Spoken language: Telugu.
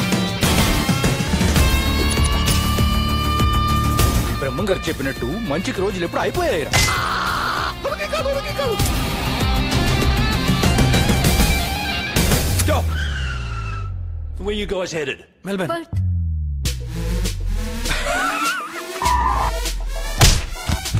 అమ్మంగారు చెప్పినట్టు మంచికి రోజులు ఎప్పుడు అయిపోయాయిరా Stop! Where you guys headed? Melbourne. But...